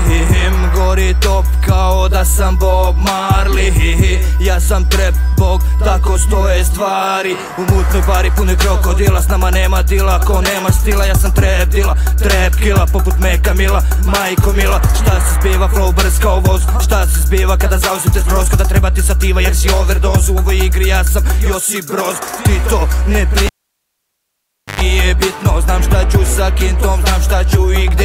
gori top kao da sam Bob Marley Ja sam trep bog, tako stoje stvari U mutnoj bari puni krokodila, s nama nema dila Ko nema stila, ja sam trep dila, trep kila Poput meka mila, majko mila Šta se zbiva, flow brz kao voz Šta se zbiva kada zauzim te skroz da treba ti sativa jer si overdose U ovoj igri ja sam Josip Broz Ti to ne mi je bitno, znam šta ću sa kintom Znam šta ću i gdje